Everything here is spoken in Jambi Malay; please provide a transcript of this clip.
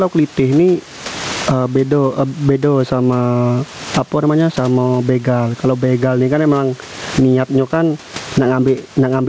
kalua klitih ni bedo-bedo samo begal, kalo begal ni kan niat nyo kan nak ngambek